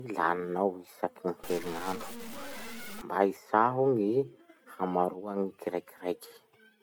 laninao isankerinandro? Mba isaho ny hamaroany kiraikiraiky.